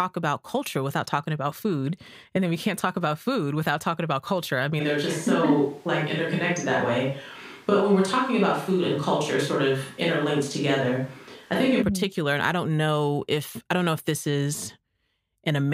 talk about culture without talking about food and then we can't talk about food without talking about culture i mean they're just so like interconnected that way but when we're talking about food and culture sort of interlinked together i think in mm-hmm. particular and i don't know if i don't know if this is an